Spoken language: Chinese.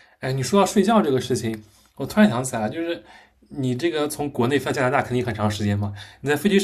哎，你说到睡觉这个事情，我突然想起来，就是你这个从国内飞到加拿大肯定很长时间嘛，你在飞机